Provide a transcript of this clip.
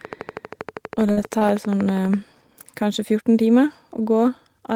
Og det tar sånn kanskje fjorten timer å gå